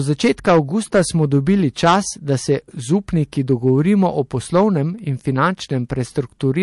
začetka avgusta smo dobili čas, da se z upniki dogovorimo o poslovnem in finančnem prestrukturiranju